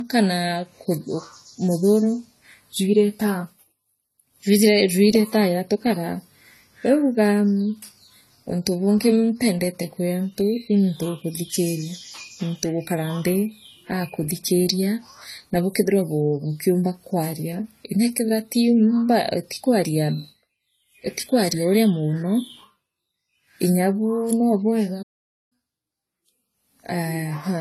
ka kana ku muthuro jwiretaa jwiretaa yatukaa baa riu ugaa untu bungi mpendete kwi antu ii muntu ukuthikiria muntu ugukaranthii aaakuthikiria na bukeethirwa bu bukiumba kwaria nya kethirwa tii mba ti kwarie ti kwaria uria moono nyabu noo bwega aa ha